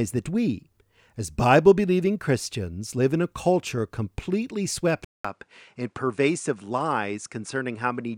that we, as Bible believing Christians, live in a culture completely swept up in pervasive lies concerning how many